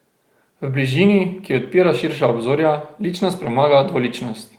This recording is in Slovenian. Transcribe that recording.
V bližini, ki odpira širša obzorja, ličnost premaga dvoličnosti.